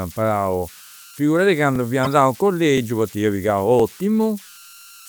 imparau, figuradì candu fia andau in collegiu, poita ia pigau ottimu,